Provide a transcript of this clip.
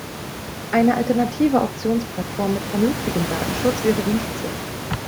Eine alternative Auktionsplattform mit vernünftigem Datenschutz wäre wünschenswert.